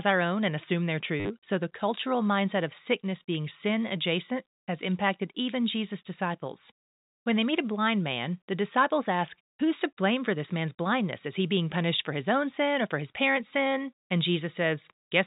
our own and assume they're true, so the cultural mindset of sickness being sin adjacent has impacted even Jesus' disciples. When they meet a blind man, the disciples ask, Who's to blame for this man's blindness? Is he being punished for his own sin or for his parents' sin? And Jesus says, Guess